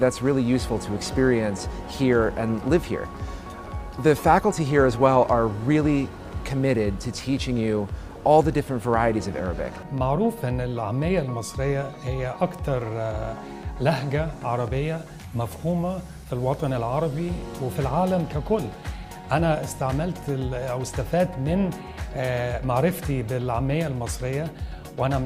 that's really useful to experience here and live here. The faculty here as well are really committed to teaching you all the different varieties of Arabic. معروف ان العاميه المصريه هي اكثر لهجة عربية مفهومة في الوطن العربي وفي العالم ككل أنا استعملت أو استفدت من آه، معرفتي بالعامية المصرية وأنا